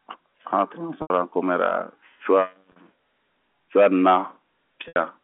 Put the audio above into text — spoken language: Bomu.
han cuana pian